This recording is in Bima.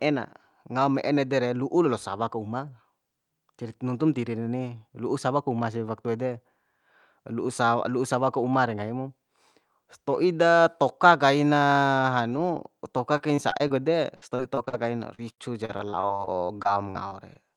na ngao me'e ede re lu'u lo sawa aka uma nuntum ntiri reni lu'u sawa ka uma sih waktu ede lu'u sa lu'u sawa ka uma de nggahi mu sto'i da toka kai na hanutoka kain sa'ek ede stoi datoka kai na ricu jar lao gaom ngao re